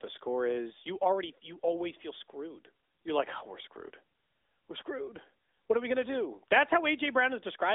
the score is, you already, you always feel screwed you're like, oh, we're screwed. We're screwed. What are we going to do? That's how A.J. Brown is describing